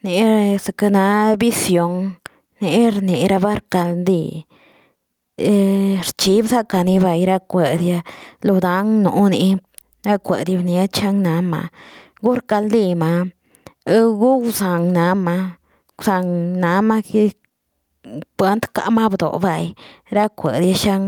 niesekena bisio ner berakandil chir sayani barkwe lo dan noni nokwe dibiechannaꞌ, gor kaldin ma ewowzana ma wzan namaki man kant mamabdobe rakwe de san